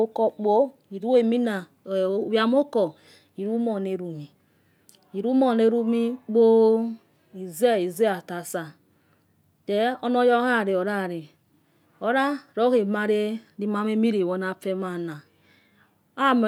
okukpo iruamonamokpo eze eznatasaon ojouale oyale olalohe male ndmamamole wona afemai na awamion